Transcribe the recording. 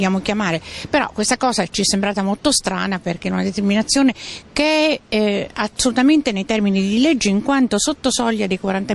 vogliamo chiamare, però questa cosa ci è sembrata molto strana perché è una determinazione che eh, assolutamente nei termini di legge in quanto sotto soglia dei 40.000